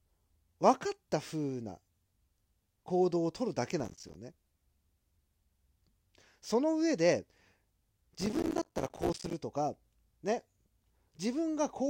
分かった風な行動をとるだけなんですよね。その上で自分だったらこうするとか、ね、自分がこ